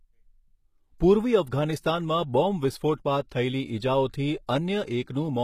પૂર્વી અફઘાનિસ્તાનમાં બોમ્બ વિસ્ફોટ બાદ થયેલી ઈજાઓથી અન્ય એકનું